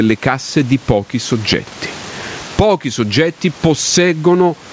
delle casse di pochi soggetti. Pochi soggetti posseggono